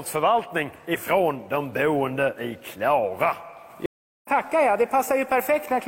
statsrådsförvaltning ifrån de boende i Klara. tacka ja. Det passar ju perfekt när